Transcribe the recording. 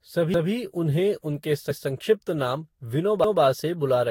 सभी उन्हें उनके संक्षिप्त नाम विनोबा से बुला